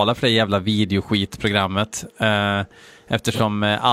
för det jävla videoskitprogrammet. Eh, eftersom eh,